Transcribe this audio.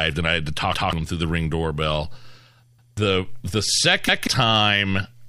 and I had to talk to him through the ring doorbell. The the second time